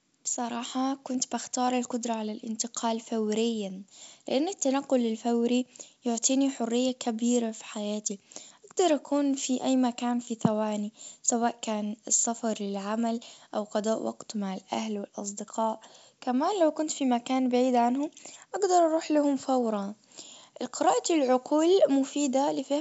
الصراحة كنت بختار القدرة على الانتقال فوريا. لان التنقل الفوري يعطيني حرية كبيرة في حياتي اجدر اكون في اي مكان في ثواني سواء كان سفر للعمل او قضاء وقته مع الاهل والاصدقاء كمان لو كنت في مكان بعيد عنهم اجدر اروح لهم فورًا قراءة العقول مفيدة لفهم